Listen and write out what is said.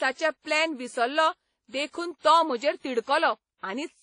दिसाचे प्लॅन विसरलों देखून तो म्हजेर तिडकलो आणि